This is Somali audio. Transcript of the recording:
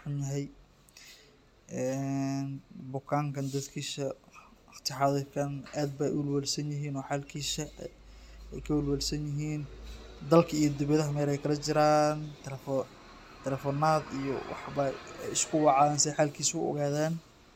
xun yahay, bukaankan dadkiisa waqti xaadir kaan aad beey uwalwalsan yihiin oo xaalkisa ay ka walwalsan yihiin dalka iyo dibadaha meel ay kala jiraan telfonaad iyo waxbeey isku wacayaan si eey xaalkisa u ogadaan